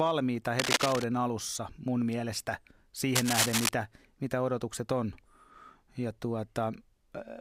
valmiita heti kauden alussa mun mielestä siihen nähden, mitä, mitä odotukset on. Ja tuota,